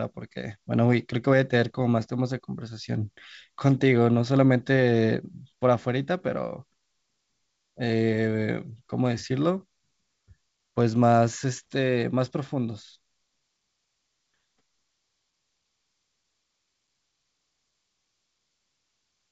porque, bueno, güey, creo que voy a tener como más temas de conversación contigo, no solamente por afuerita, pero, eh, ¿cómo decirlo? Pues más, este, más profundos.